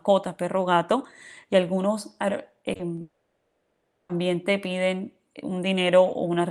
mascotas, perro, gato, y algunos em, también te piden un dinero o una